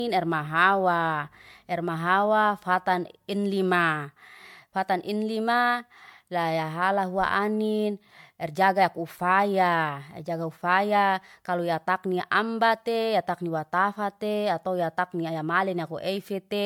erma hawa. Erma hawa fatan enlimaaa. Fatan enlima layahala hua anin, erjaga ekufaya. E jaga ufaya kalau ya takni ambate, ya takni watafa te, atau ya takni ayamale ni afu eifete,